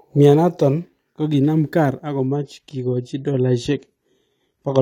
Myanoton kokinam kaar akomach kikochi dolaisiek